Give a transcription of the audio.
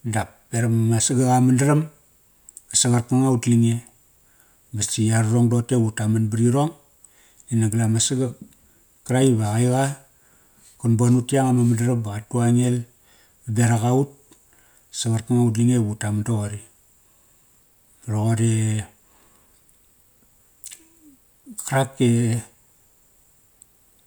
dap peram ma sagak a madaram. Sa qarkanga ut lange, ve si yararong doqote vutaman barirong i nagal ama sagak karak iva aiqa qan bon ut ta yanga ma mandaram ba qa tu a ngel berak aut sa qarkanga ut lange ve taman doqori. Roqore karak e